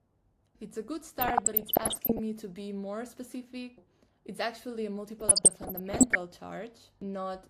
It's a good start, but it's asking me to be more specific it's actually a multiple of the fundamental charge, not